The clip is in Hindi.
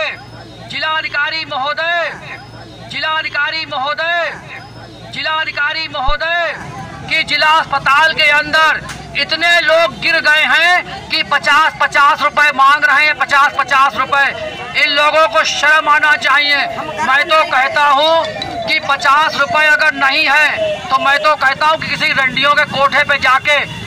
जिलाधिकारी महोदय जिलाधिकारी महोदय जिलाधिकारी महोदय कि जिला अस्पताल के अंदर इतने लोग गिर गए हैं कि पचास पचास रुपए मांग रहे हैं पचास पचास रुपए इन लोगों को शर्म आना चाहिए मैं तो कहता हूँ कि पचास रुपए अगर नहीं है तो मैं तो कहता हूँ कि किसी रंडियों के कोठे पे जाके